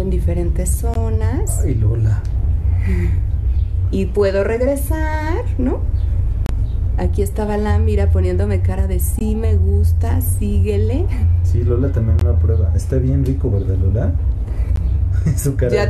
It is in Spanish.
en diferentes zonas. Ay, Lola. Y puedo regresar, ¿no? Aquí estaba la mira poniéndome cara de sí me gusta, síguele. Sí, Lola también lo aprueba. Está bien rico, ¿verdad, Lola? Su Ya